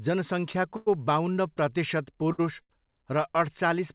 जनसङ्ख्याको बाउन्न प्रतिशत पुरुष र अठचालिस